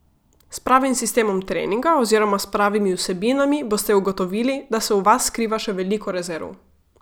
S pravim sistemom treninga oziroma s pravimi vsebinami boste ugotovili, da se v vas skriva še veliko rezerv.